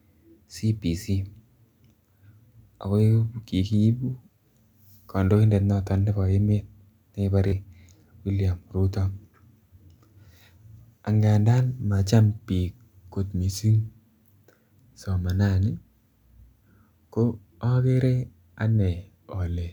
CBC ako kiibu kondoindet noton nebo emet nekibore William ruto angandan macham biik kot missing somanani ko ogere anee ole